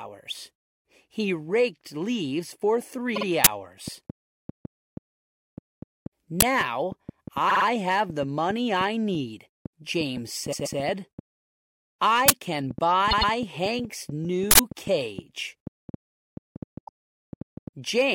hours. He raked leaves for three hours. Now I have the money I need, James said. I can buy Hank's new cage.